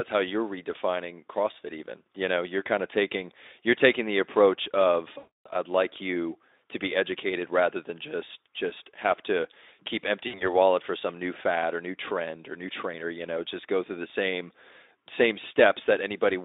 that's how you're redefining CrossFit. Even you know you're kind of taking you're taking the approach of I'd like you to be educated rather than just just have to keep emptying wallet for some new fad or new trend or new trainer. You know, just go through the same same steps that anybody